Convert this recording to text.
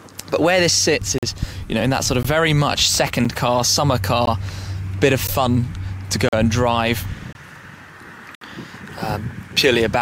But where this sits is, you know, in that sort of very much second car, summer car, bit of fun to go and drive. Um, purely about